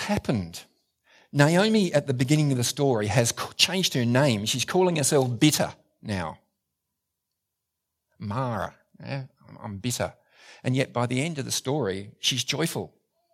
happened? Naomi, at the beginning of the story, has changed her name. She's calling herself Bitter now. Mara. Yeah, I'm bitter. And yet, by the end of the story, she's joyful.